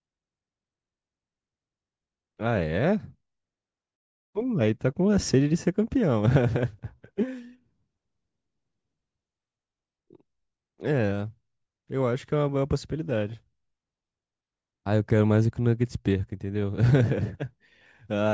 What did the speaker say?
Ah, é? Hum, aí tá com a sede de ser campeão. É, eu acho que é uma boa possibilidade. Ah, eu quero mais é que o Nuggets perca, entendeu? Ah,